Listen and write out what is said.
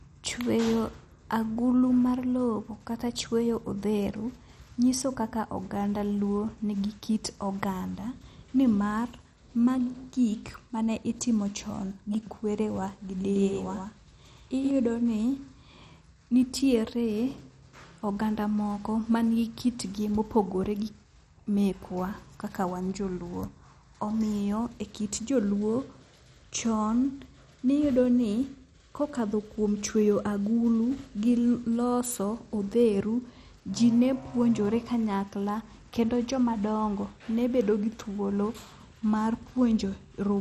Chweyo agulu mar lowo kata chweyo odheru nyiso kaka oganda luo nigi kit oganda. Nimar magi gik mane itimo chon gi kwere wa gi deye wa. Iyudo ni nitiere oganda moko man gi kitgi mopogore gi mekwa kaka wan joluo. Omiyo e kit joluo chon niyudo ni kokadho kuom chweyo agulu gi loso osheru, ji ne puonjore kanyakla kendo joma dongo ne bedo gi thuolo mar puonjo